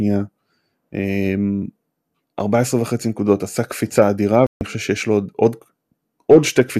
השנייה, uh, אה, 14.5 נקודות, עשה קפיצה אדירה, חושב שיש לו עוד, עוד עוד שתי